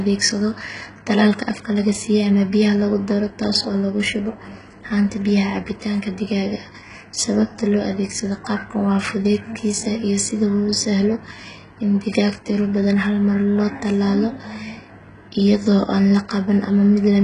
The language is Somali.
adeegsado tallaalka afka laga siiyo ama biyaha lagu daro taas oo lagu shubo haanta biyaha cabbitaanka digaaga sababta loo adeegsado qaabkan waa fudaydkiisa iyo sida uu u sahlo in digaag tiro badan hal mar loo tallaalo iyadoo aan la qaban ama